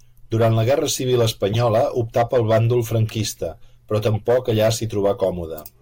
Durant la guerra civil espanyola optà pel bàndol franquista, però tampoc allà s'hi trobà còmode.